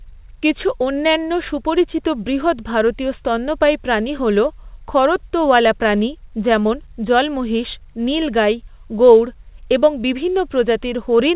কিছু অন্যান্য সুপরিচিত বৃহৎ ভারতীয় স্তন্যপায়ী প্রাণী হল খরত্তওয়ালা প্রাণী, যেমন জল মহিষ, নীলগাই, গৌড় এবং বিভিন্ন প্রজাতির হরিণ